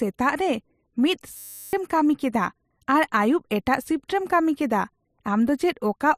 ᱥᱮᱛᱟᱜ ᱨᱮ ᱢᱤᱫ ᱨᱮᱢ ᱠᱟᱹᱢᱤ ᱠᱮᱫᱟ ᱟᱨ ᱟᱹᱭᱩᱵ ᱮᱴᱟᱜ ᱥᱤᱯᱷᱴ ᱨᱮᱢ ᱠᱟᱹᱢᱤ ᱠᱮᱫᱟ ! ᱟᱢ ᱫᱚ ᱪᱮᱫ ᱚᱠᱟ